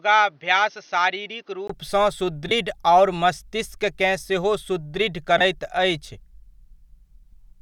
योगाभ्यास शारीरिक रुपसॅं सुदृढ़ आओर मष्तिस्ककेँ सेहो सुदृढ़ करैत अछि।